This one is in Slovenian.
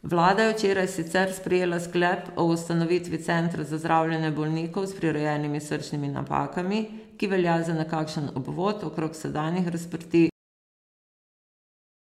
Vlada je včeraj sicer sprejela sklep o ustanovitvi centra za zdravljenje bolnikov s prirojenimi srčnimi napakami, ki velja za nekakšen obvod okrog sedanjih razprtij